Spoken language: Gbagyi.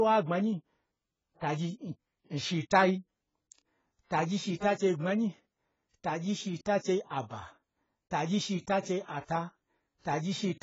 chiwagbmanyi, tagyi n shitai, tagyi shita n chei gbmanyi, tagyi shita n chei aba, tagyi shita n chei ata, tagyi shita